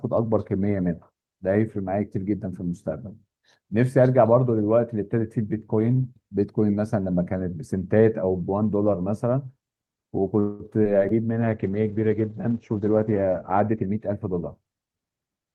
اخد اكبر كميه منها ده هيفرق معايا كتير جدا في المستقبل نفسي ارجع برضو للوقت اللي ابتدت فيه البيتكوين بيتكوين مثلا لما كانت بسنتات او بوان دولار مثلا وكنت اجيب منها كميه كبيره جدا شوف دلوقتي هي عدت ال 100000 دولار